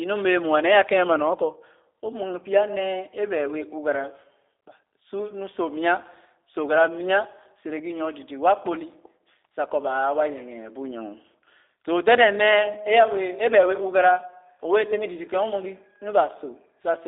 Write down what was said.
ziinu m bee mue nee a kèn ama nor kɔ o mue ghe pya nee a bean wɛɛ lugara ba su nu sɔmya sɔ gara mya sere gih nɔr zii zii wa kpo-li sa ko ba ãã wa nyigèa bu-ɔɔ so dèden nee éah wɛɛ e ̄ ba e ̄ wɛɛ ɔɔ gara o wɛɛ ten gi h zii ke ̄n o mue gih nu ba sɔ sa sere